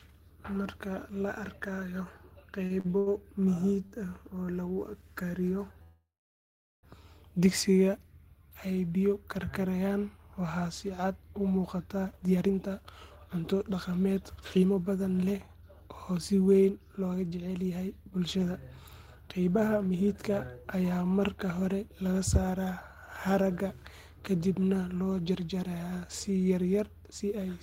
Markaa laa arkaayo qeybo mihitka aah oo lagu kaariyo digsiiga eey biyo kaarkariyan waxa sii caad uu muqata diyariinta cuunto dhaqamed qiimo badan leeh oo sii weyn logaa jecel yahay bulshada. qeybaha mihitka aya marka hoore laga saraa haraga kadiib na loo jaar jaaraya sii yaar yaar sii eey